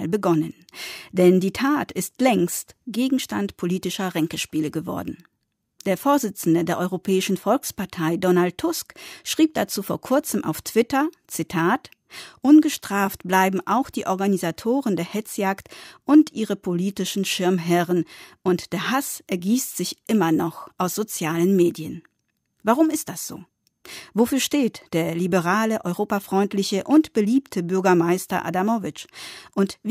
begonnen. Denn die Tat ist längst Gegenstand politischer Ränkespiele geworden. Der Vorsitzende der Europäischen Volkspartei Donald Tusk schrieb dazu vor kurzem auf Twitter, Zitat, Ungestraft bleiben auch die Organisatoren der Hetzjagd und ihre politischen Schirmherren, und der Hass ergießt sich immer noch aus sozialen Medien. Warum ist das so? Wofür steht der liberale, europafreundliche und beliebte Bürgermeister Adamowitsch? Und wie